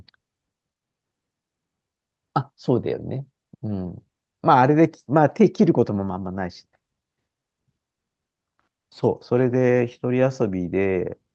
あ、そうだよね。うん。まああれで、まあ手切ることもまああんまないしね。そう、それで一人遊びで、